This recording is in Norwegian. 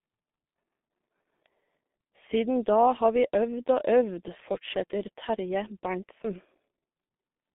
- Siden da har vi øvd og øvd, fortsetter Terje Berntsen.